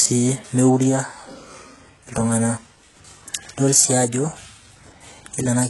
si neuria ltunganak nidol is yiolo